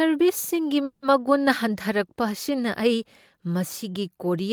ꯁꯔꯕꯤꯁꯀꯤ ꯃꯒꯨꯟ ꯍꯟꯊꯔꯛꯄ ꯑꯁꯤꯅ ꯑꯩ ꯃꯁꯤꯒꯤ ꯀꯣꯔꯤꯌꯔ